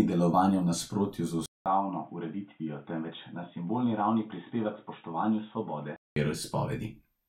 delovanja v nasprotju z ustavno ureditvijo, temveč na simbolni ravni prispeva k spoštovanju svobode veroizpovedi.